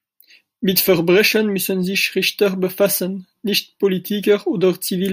Mit Verbrechen müssen sich Richter befassen, nicht Politiker oder